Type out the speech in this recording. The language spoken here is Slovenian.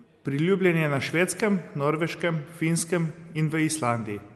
Priljubljen je na Švedskem, Norveškem, Finskem in v Islandiji.